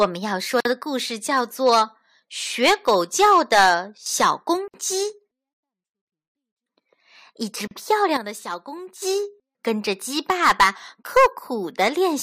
我们要说的故事叫做《学狗叫的小公鸡》。一只漂亮的小公鸡跟着鸡爸爸刻苦的练